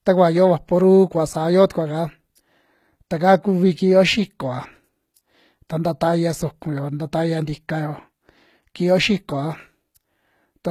takuva yoo vaporub kuva saa yoo tukua'ka taka kuvi kiyo xikoya, ta nta taya sukuyo nta taya ntikayo kiyo xikoya, ta